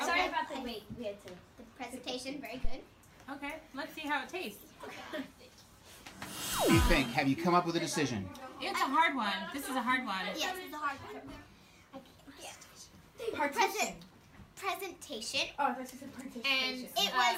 Sorry about the wait. We had to. The presentation very good. Okay. Let's see how it tastes. what do you think? Have you come up with a decision? It's a hard one. This is a hard one. Yes, it's a hard one. Partition. presentation. Oh, this is a presentation. And it was